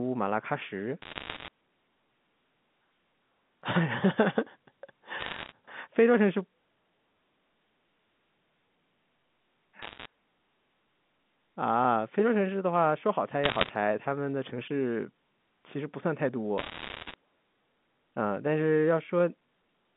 都马拉喀什。非洲城市啊，非洲城市的话，说好猜也好猜，他们的城市其实不算太多，啊。但是要说